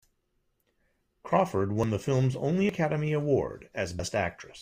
Crawford won the film's only Academy Award, as Best Actress.